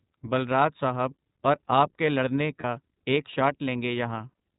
ਬਲਰਾਜ ਸਾਹਬ ਅੋਰ ਆਪ ਕੇ ਲੜਨੇ ਕਾ ਏਕ ਸ਼ਾਟ ਲੇਂਗੇ ਯਹਾਂ.